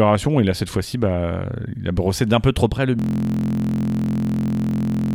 et là cette fois-ci bah il a brossé d'un peu trop près le